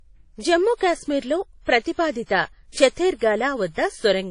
జమ్మూ కాశ్మీర్లో ప్రతిపాదిత ఛథేర్గాలా వద్ద సొరంగం.